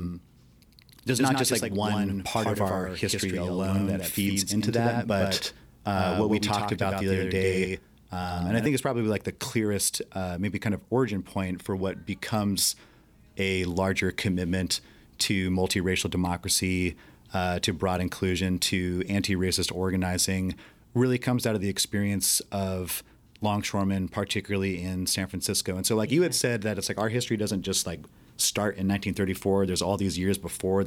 there's not just like one part of our history alone that feeds into that, but uh, what we talked about the other day, um, and I think it's probably like the clearest, uh, maybe kind of origin point for what becomes a larger commitment to multiracial democracy, uh, to broad inclusion, to anti racist organizing, really comes out of the experience of longshoremen, particularly in San Francisco. And so, like yeah. you had said, that it's like our history doesn't just like start in 1934. There's all these years before